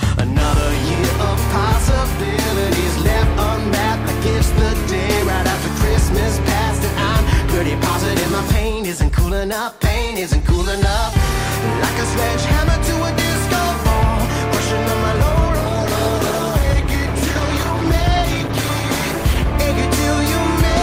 isn't cool enough, pain isn't cool enough Like a sledgehammer to a disco